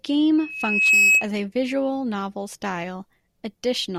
game functions as a visual novel-style "additional